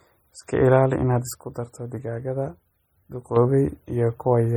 Iska ilaali inaad isku darto digaaga duqoobay iyo kuwa